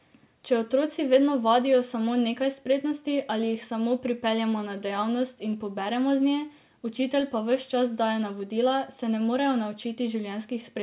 Če otroci vedno vadijo samo nekaj spretnosti ali jih samo pripeljemo na dejavnost in poberemo z nje, učitelj pa ves čas daje navodila, se ne morejo naučiti življenjskih